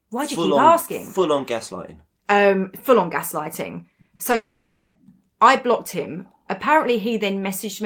why'd you full keep on, asking? Full on gaslighting. Um, full on gaslighting. So I blocked him. Apparently, he then messaged